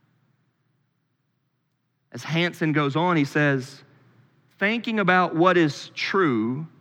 As Hansen goes on, he says, thinking about what is true